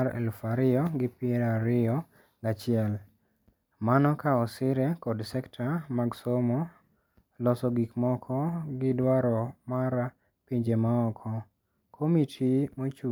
eluf ario gi prario gachiel. Mano ka osire kod sekta mag somo, loso gik moko gi dwaro mar pinje maoko,". Komiti mochung'ne